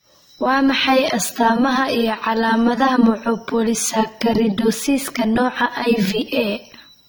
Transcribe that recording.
Waa maxay astamaha iyo calaamadaha Mucopolysaccharidosiska nooca IVA?